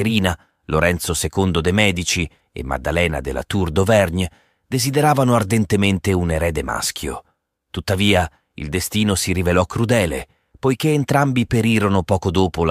Caterina, Lorenzo II de' Medici e Maddalena della Tour d'Auvergne, desideravano ardentemente un erede maschio. Tuttavia, il destino si rivelò crudele, poiché entrambi perirono poco dopo la